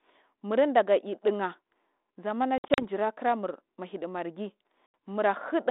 muriga idigus zaman a changi arkiramur malidimargi murahu